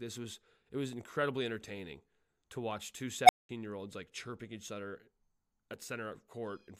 this was it was incredibly entertaining to watch two 17 year olds like chirping each other at center of court in